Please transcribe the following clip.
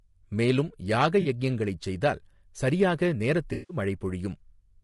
மேலும் யாக யஞங்களை செய்தால் சரியாக நேரத்திற்கு மழை பொழியும்.